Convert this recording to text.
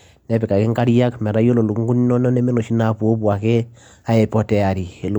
nipik inkariang peyiee etumokii